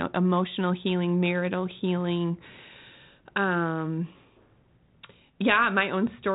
know, emotional healing, marital healing, um, yeah, my own story.